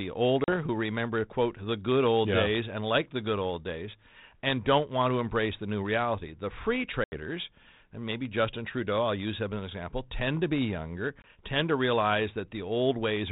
be older, who remember, quote, the good old yeah. days and like the good old days, and don't want to embrace the new reality. The free traders, and maybe Justin Trudeau, I'll use him as an example, tend to be younger, tend to realize that the old ways